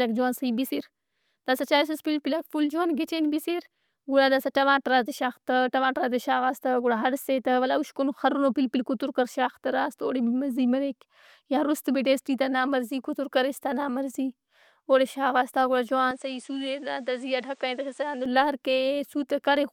جوان صحیح بِسِر۔ داسا چائسُس پلپلاک فل جوان گچین بِسیر گُڑا داسا ٹماٹرات ئے شاغ تہ۔ ٹماٹراتے شاغاس تہ گڑا ہڑسے تہ۔ ولدا اُشکن خرنو پلپل کتر کہ شاغ تہ راست اوڑے بھی مزہی مریک۔ یا رُست بڑیس ٹی تہ نا مرضی کتر کریس تا نا مرضی۔ اوڑے شاغاس تا گڑا جوان صحیح سُوئے نا زیّا ڈھکن ئے تِخِسہ ہندن لہر کے، سُو تہ کڑھے